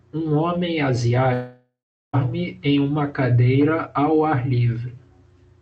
Um homem asiático dorme em uma cadeira ao ar livre.